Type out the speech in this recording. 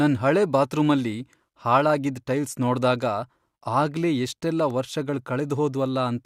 ನನ್ ಹಳೆ ಬಾತ್ರೂಮಲ್ಲಿ ಹಾಳಾಗಿದ್ ಟೈಲ್ಸ್ ನೋಡ್ದಾಗ, ಆಗ್ಲೇ ಎಷ್ಟೆಲ್ಲ ವರ್ಷಗಳ್ ಕಳೆದ್ಹೋದ್ವಲ ಅಂತ